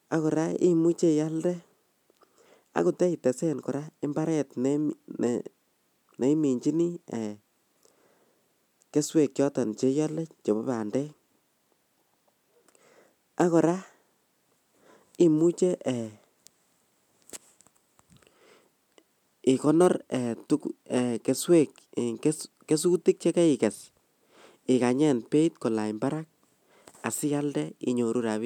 ak koraa imuche ialde akotaitesen koraa imbaret neiminjini eeh keswek choton cheiole chebo bandek ak koraa imuche ee ikonor keswek en kesutik chekeikes ikanyek beit kolany barak asialde inyoru